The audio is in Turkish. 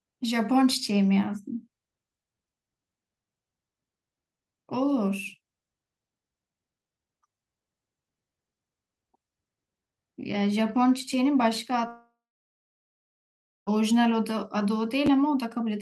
Japon çiçeği mi yazdım? Olur. Ya Japon çiçeğinin başka orijinal o da, adı o değil ama o da kabul